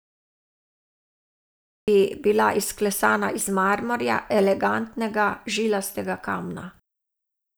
bi bila izklesana iz marmorja, elegantnega, žilastega kamna.